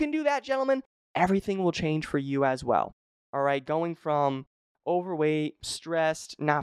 can do that, gentlemen, everything will change for you as well. All right, going from overweight, stressed, not